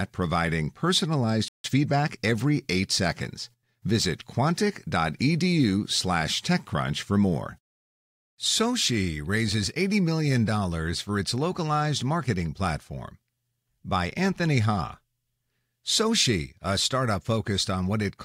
providing personalized feedback every eight seconds. Visit quantic.edu/techcrunch for more. Soci raises $80 million for its localized marketing platform by Anthony Ha. Soci, a startup focused on what it